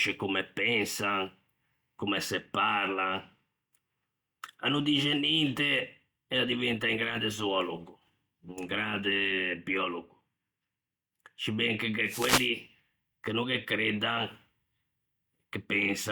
sce comme pensan, comme se parlan; a no dixe ninte e a diventa un grande zoòlogo, un grande biòlogo, sciben che gh'é quelli che no ghe creddan, che pensan